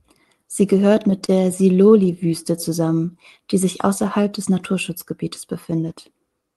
Sie gehört mit der Siloli-Wüste zusammen, die sich außerhalb des Naturschutzgebietes befindet.